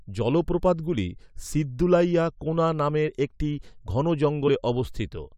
জলপ্রপাতগুলি, সিদ্ধুলাইয়া কোনা নামের একটি ঘন জঙ্গলে অবস্থিত।